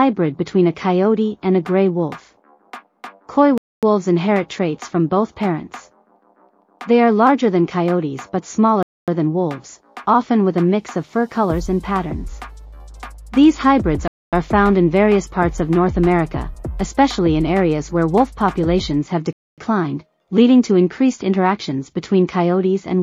hybrid between a coyote and a gray wolf. Coywolves inherit traits from both parents. They are larger than coyotes but smaller than wolves, often with a mix of fur colors and patterns. These hybrids are found in various parts of North America, especially in areas where wolf populations have declined, leading to increased interactions between coyotes and